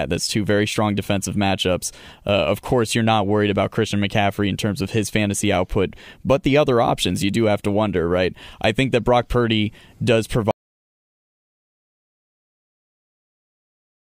That's two very strong defensive matchups. Uh, of course, you're not worried about Christian McCaffrey in terms of his fantasy output, but the other options you do have to wonder, right? I think that Brock Purdy does provide value